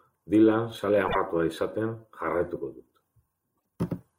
Dylan zale amorratua izaten jarraituko dut.